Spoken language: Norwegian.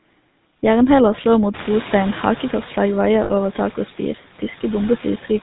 Jernhæler slår mot brostein, hakekorsflagg vaier over tak og spir, tyske bombefly stryker